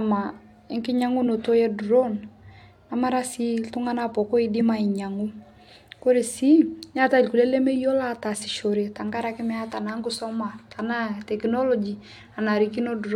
e nkinyongunooto e drown namara sii ltungana pooki oidim ainyengu kore sii keatai lkulie lemeyeloo ataasishore tankarake meata naa nkusoma tanaa technology e narikino